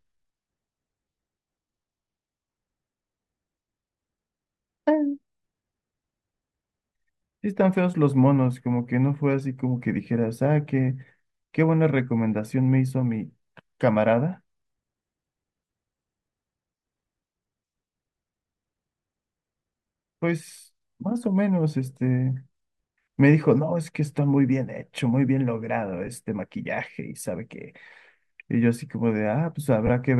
sí están feos los monos, como que no fue así como que dijeras, ah, qué, qué buena recomendación me hizo mi camarada Pues más o menos, este, me dijo, no, es que está muy bien hecho, muy bien logrado este maquillaje y sabe que, y yo así como de, ah, pues habrá que